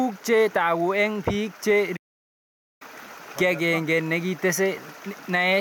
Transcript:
che tagu eng' pik che kii ag'eng'e nekitese naet